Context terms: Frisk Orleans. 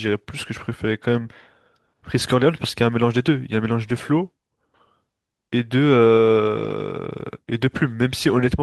dirais plus que je préférais quand même Frisk Orleans parce qu'il y a un mélange des deux. Il y a un mélange de flow. et de euh, et de plume. Même si honnêtement,